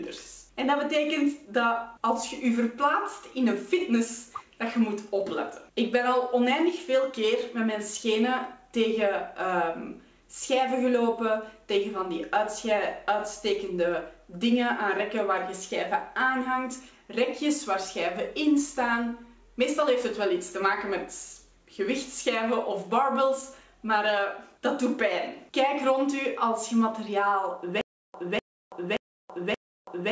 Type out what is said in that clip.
En dat betekent dat als je je verplaatst in een fitness, dat je moet opletten. Ik ben al oneindig veel keer met mijn schenen tegen ehm, schijven gelopen, tegen van die uitstekende dingen aan rekken waar je schijven hangt, rekjes waar schijven in staan. Meestal heeft het wel iets te maken met gewichtsschijven of barbels, maar eh, dat doet pijn. Kijk rond u als je materiaal weg